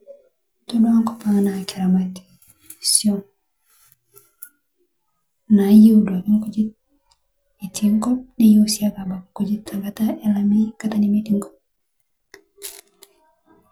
todua nkopang'a naa keramati swuom ,nayeu duake kujet etii nkop neyeu sii abaki kujet tenkata elameii nkata nemetii nkop,